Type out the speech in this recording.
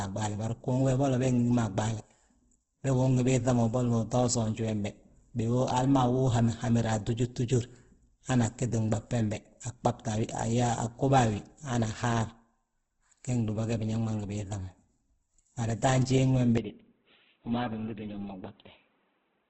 a ɓaale, bari gungu be, boli beg ngi gí mo a ɓaale. Bege ungi biiŧa mo boli mo ta usoonj wembe, bii wu, hali ma wo hamirhamir, atujurtujur, hana agíti nɓab bembe. Aɓabte, ayaa, agóba a wi hana haar ge gdúba ge biñaŋ ngi biiŧa mo, hadi tan jéŋ wembe de wi maa bingiti ñób mo ɓabte